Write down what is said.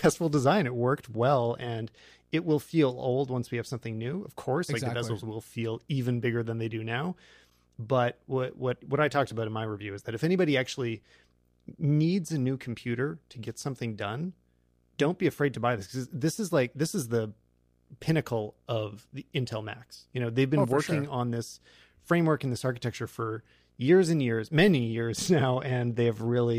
design. It worked well and it will feel old once we have something new. Of course, like exactly. the bezels will feel even bigger than they do now. But what what what I talked about in my review is that if anybody actually needs a new computer to get something done, don't be afraid to buy this. This is like this is the pinnacle of the Intel Macs. You know, they've been oh, working sure. on this framework and this architecture for years and years, many years now, and they have really